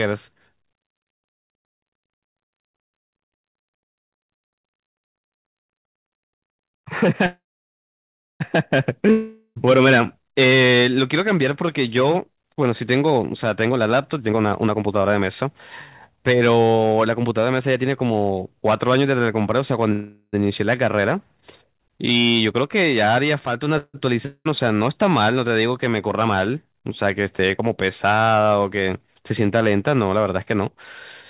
negras. Bueno, mira, eh, lo quiero cambiar porque yo, bueno, sí tengo, o sea, tengo la laptop, y tengo una, una computadora de mesa, pero la computadora de mesa ya tiene como cuatro años desde que la compré, o sea, cuando inicié la carrera, y yo creo que ya haría falta una actualización, o sea, no está mal, no te digo que me corra mal, o sea, que esté como pesada o que se sienta lenta, no, la verdad es que no.